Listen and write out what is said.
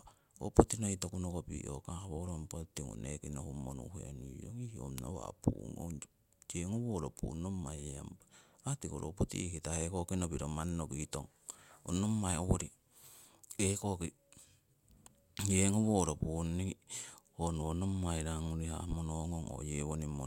ho poti noi toku nohupi' ho kaworong poti tiru, neekii nohummo nu'henuiyong iih ong yengoworo pung nommai yangpara. Ahh tiko ro poti ihkita hekoki nopiro manni noki tong ong nommai owori yengoworo pung ningii honowo nommai rangurihah monongong oo yewoning